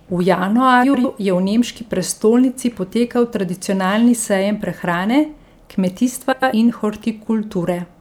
V januarju je v nemški prestolnici potekal tradicionalni sejem prehrane, kmetijstva in hortikulture.